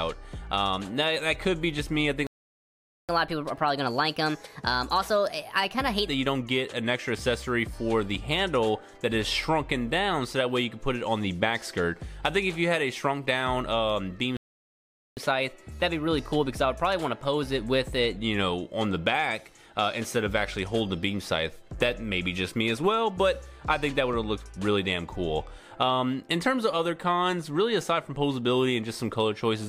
out. Um, that, that, could be just me. I think a lot of people are probably going to like them. Um, also, I kind of hate that you don't get an extra accessory for the handle that is shrunken down, so that way you can put it on the back skirt. I think if you had a shrunk down um, beam scythe, that'd be really cool because I would probably want to pose it with it, you know, on the back uh, instead of actually holding the beam scythe. That may be just me as well, but I think that would have looked really damn cool. Um, in terms of other cons, really aside from posability and just some color choices